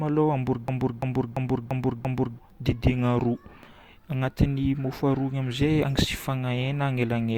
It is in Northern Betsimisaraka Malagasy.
maloha hamburger didina roa. Agnatin'ny mofo aroa igny amin'izay agnisifana hena anelanelany.